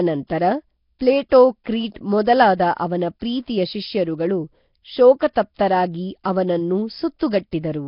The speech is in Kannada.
ನಂತರ ಪ್ಲೇಟೋ ಕ್ರೀಟ್‌ ಮೊದಲಾದ ಅವನ ಪ್ರೀತಿಯ ಶಿಷ್ಯರುಗಳು ಶೋಕತಪ್ತರಾಗಿ ಅವನನ್ನು ಸುತ್ತುಗಟ್ಟಿದರು